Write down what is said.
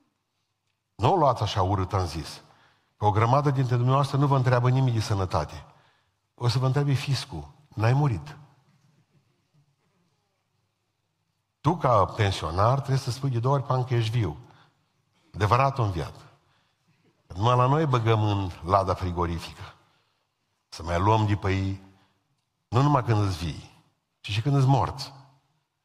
Nu o luați așa urât, am zis. Că o grămadă dintre dumneavoastră nu vă întreabă nimic de sănătate. O să vă întrebe fiscul. N-ai murit. Tu, ca pensionar, trebuie să spui de două ori pan că ești viu. Adevărat un viat. Numai la noi băgăm în lada frigorifică. Să mai luăm de pe ei, nu numai când îți vii, ci și când îți morți.